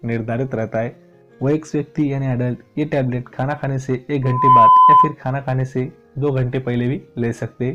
निर्धारित रहता है वह एक व्यक्ति यानी एडल्ट ये टैबलेट खाना खाने से एक घंटे बाद या फिर खाना खाने से दो घंटे पहले भी ले सकते हैं